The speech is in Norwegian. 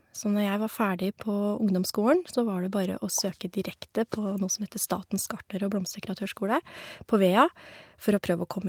Så når jeg var ferdig på ungdomsskolen, så var det bare å søke direkte på noe som heter Statens gartner- og blomsterdekoratørskole, på Vea, for å prøve å komme